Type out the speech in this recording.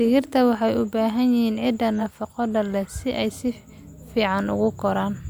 Digirta waxay u baahan yihiin ciid nafaqo leh si ay si fiican ugu koraan.